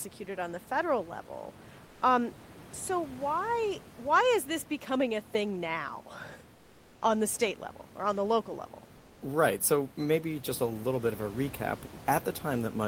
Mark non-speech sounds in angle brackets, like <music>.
prosecuted on the federal level. Um, so why why is this becoming a thing now <laughs> on the state level or on the local level? Right. So maybe just a little bit of a recap. At the time that